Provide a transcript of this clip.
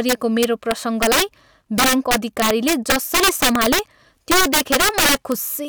गरिएको मेरो प्रसङ्गलाई ब्याङ्क अधिकारीले जसरी सम्हाले त्यो देखेर मलाई खुसी